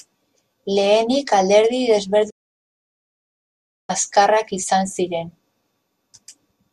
Lehenik, alderdi desberdinen azkarrak izan ziren.